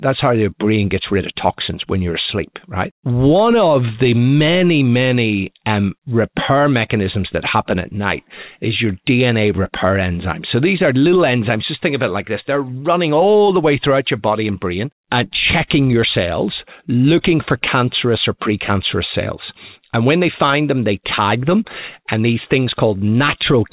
That's how your brain gets rid of toxins when you're asleep, right? One of the many, many um, repair mechanisms that happen at night is your DNA repair enzymes. So these are little enzymes, just think of it like this. They're running all the way throughout your body and brain and checking your cells, looking for cancerous or precancerous cells. And when they find them, they tag them. And these things called natural